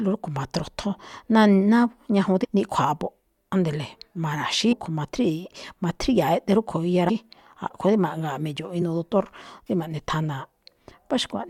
chílo̱ rúꞌkho̱, ma̱tro̱thon ná-náá ñajuun niꞌkhua̱a̱ꞌ a̱bo̱ꞌ, ándele, ma̱ra̱xíí rúꞌkho̱, ma̱triy- ma̱tríya̱ꞌ iꞌdi rúꞌkho̱ iya khín, a̱ꞌkhue̱n dí ma̱ꞌnga̱a̱ mi̱dxo̱ꞌ inuu doctor, rí ma̱ꞌnethanaaꞌ. Mbá xkuaꞌnii